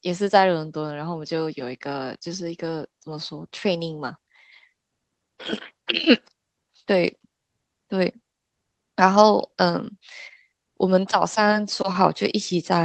也是在伦敦，然后我们就有一个就是一个怎么说 training 嘛，对对，然后嗯，我们早上说好就一起在